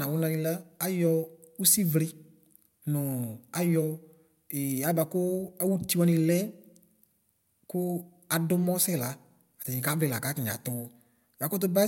nwunani ayɔ ʋswli nʋ ayɔ alɛbʋakʋ awʋti wam lɛ kʋ adʋ umɔsɛ la atam kaʋli la katam katʋ wʋ yakʋ ba